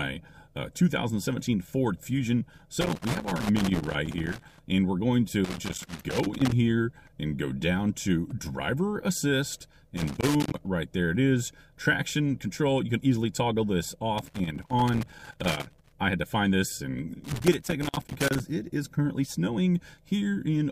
my uh, 2017 Ford Fusion. So we have our menu right here, and we're going to just go in here and go down to driver assist, and boom, right there it is. Traction control, you can easily toggle this off and on. Uh, I had to find this and get it taken off because it is currently snowing here in